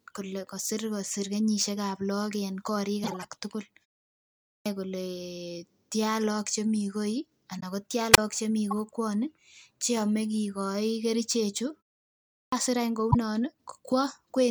kole kosir kenyisiek ab look en korik alak tugul kole tyan look chemii koi ana ko tyan look chemii kokwoni cheyome kikoi kerichek chu yekasir any kounon ih kwo